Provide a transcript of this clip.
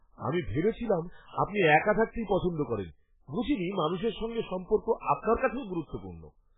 আমি ভেবেছিলাম আপনি একা থাকতেই পছন্দ করেন। বুঝিনি মানুষের সঙ্গে সম্পর্ক আপনার কাছেও গুরুত্বপূর্ণ!